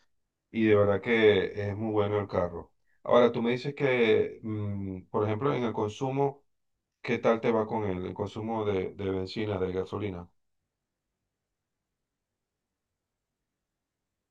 y de verdad que es muy bueno el carro. Ahora, tú me dices que, mm, por ejemplo, en el consumo, ¿qué tal te va con el, el consumo de, de benzina, de gasolina?